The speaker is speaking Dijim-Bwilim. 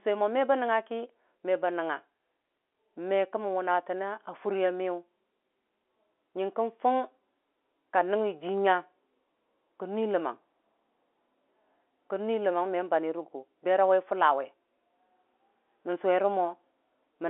suwe mo me bənəngnga ki, me be nəngnga me kəmmən wʊna tən furəya miyʊ nyənkə fung ka nung ngi jii nya kən nui ləmmang kən nyi rəmmang men banyi rəgʊ bera wai fʊllawe mən suwere mo